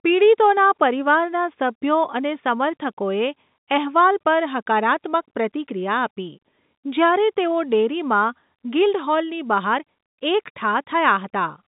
પીડિતોના પરિવારના સભ્યો અને સમર્થકોએ અહેવાલ પર હકારાત્મક પ્રતિક્રિયા આપી, જ્યારે તેઓ ડૅરીમાં ગિલ્ડહોલની બહાર એકઠાં થયાં હતાં.